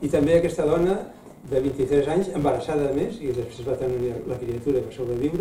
I també aquesta dona de 23 anys, embarassada més, i després va tenir la criatura i va sobreviure,